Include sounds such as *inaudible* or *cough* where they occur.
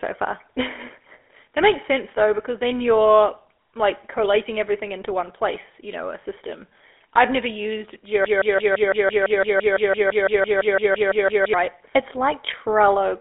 so far. *laughs* that makes sense though, because then you're like collating everything into one place, you know, a system. I've never used Jira right? It's like Trello,